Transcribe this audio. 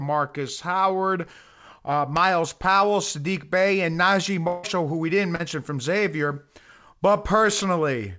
Marcus Howard, uh, Myles Powell, Sadiq Bey, and Naji Marshall, who we didn't mention from Xavier. But personally,